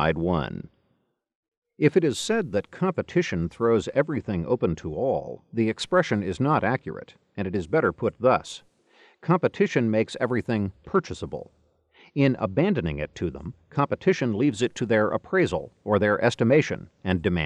1. If it is said that competition throws everything open to all, the expression is not accurate, and it is better put thus Competition makes everything purchasable. In abandoning it to them, competition leaves it to their appraisal or their estimation and demands